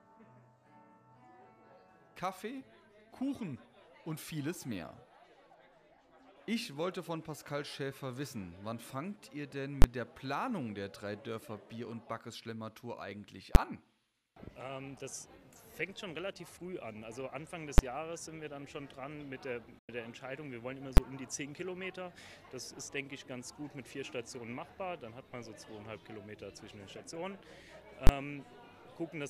Kaffee, Kuchen und vieles mehr. Ich wollte von Pascal Schäfer wissen, wann fangt ihr denn mit der Planung der drei Dörfer Bier- und Backes-Schlemmertour eigentlich an? Ähm, das fängt schon relativ früh an. Also Anfang des Jahres sind wir dann schon dran mit der, mit der Entscheidung, wir wollen immer so um die 10 Kilometer. Das ist, denke ich, ganz gut mit vier Stationen machbar. Dann hat man so zweieinhalb Kilometer zwischen den Stationen. Ähm, gucken das